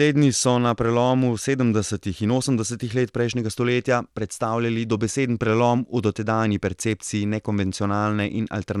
Slednji so na prelomu sedemdesetih in osemdesetih let prejšnjega stoletja predstavljali dobeseden prelom v dotedanji percepciji nekonvencionalne in